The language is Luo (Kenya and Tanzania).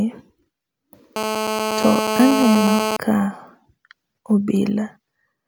to aneno ka obila